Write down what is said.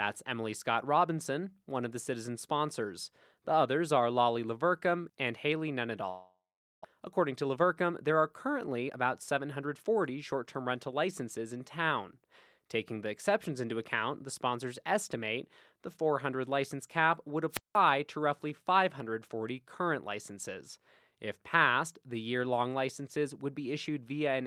That's Emily Scott Robinson, one of the Citizen sponsors. The others are Lolly Levercum and Haley Nenadal. According to Leverkum, there are currently about 740 short term rental licenses in town. Taking the exceptions into account, the sponsors estimate the 400 license cap would apply to roughly 540 current licenses. If passed, the year long licenses would be issued via an